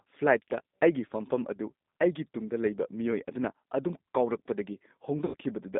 ꯐ꯭ꯂꯥꯏꯠꯇ ꯑꯩꯒꯤ ꯐꯝꯐꯝ ꯑꯗꯨ ꯑꯩꯒꯤ ꯇꯨꯡꯗ ꯂꯩꯕ ꯃꯤꯑꯣꯏ ꯑꯗꯨꯅ ꯑꯗꯨꯝ ꯀꯥꯎꯔꯛꯄꯗꯒꯤ ꯍꯣꯡꯗꯣꯛꯈꯤꯕꯗꯨꯗ